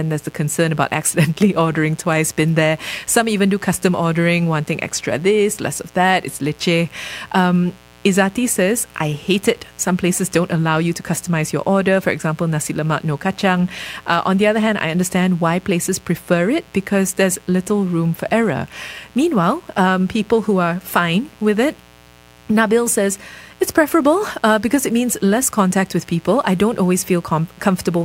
Then there's the concern about accidentally ordering twice, been there. Some even do custom ordering, wanting extra this, less of that. It's leceh. Um, Izati says, I hate it. Some places don't allow you to customize your order. For example, nasi lemak, no kacang. Uh, on the other hand, I understand why places prefer it because there's little room for error. Meanwhile, um, people who are fine with it, Nabil says, it's preferable uh, because it means less contact with people. I don't always feel com- comfortable